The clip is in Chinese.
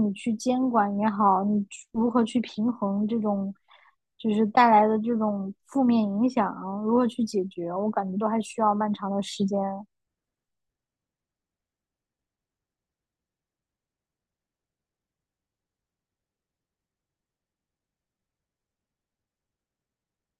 你去监管也好，你去如何去平衡这种就是带来的这种负面影响，如何去解决，我感觉都还需要漫长的时间。